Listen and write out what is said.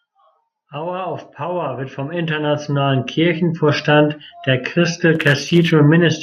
Hour of Power wird vom Internationalen Kirchenvorstand der "Crystal Cathedral Ministries"